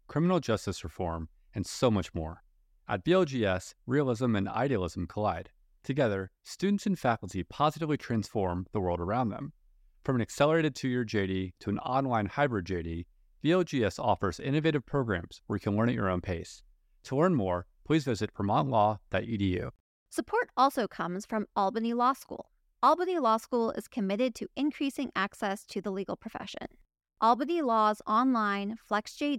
criminal justice reform, and so much more. At VLGS, realism and idealism collide. Together, students and faculty positively transform the world around them. From an accelerated two year JD to an online hybrid JD, VLGS offers innovative programs where you can learn at your own pace. To learn more, please visit vermontlaw.edu. Support also comes from Albany Law School. Albany Law School is committed to increasing access to the legal profession. Albany Law's online FlexJD